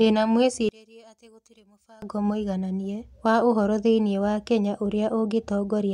Ndĩ na mwĩcirĩrie atĩ gũtirĩ mũbango mũigananie wa ũhoro thĩinĩ wa Kenya ũrĩa ũngĩtongoria